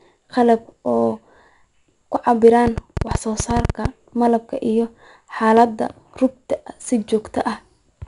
??qalab ay ku cabbiraan wax soo saarka malabka iyo xaaladda rugta si joogto ah.